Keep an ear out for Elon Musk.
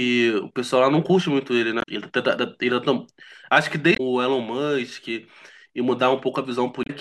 o pessoal lá não curte muito ele, Ele tá, tá- tá- ele tá- acho que desde o, o Elon Musk e mudar um pouco a visão política é